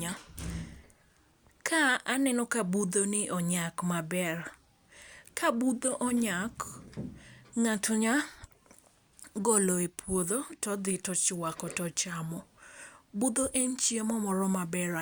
Kaa aneno ka budho ni onyak maber, ka budho onyak ng'ato nya golo e puodho todhi tochwako tochamo. Budho en chiemo moro maber